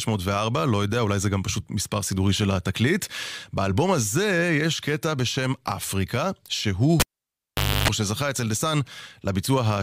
504, לא יודע, אולי זה גם פשוט מספר סידורי של התקליט. באלבום הזה יש קטע בשם אפריקה, שהוא-הוא שזכה אצל דה סאן לביצוע